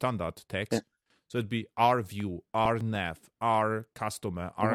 standard text. Yeah. So it'd be R view, R nav, R customer, mm-hmm, R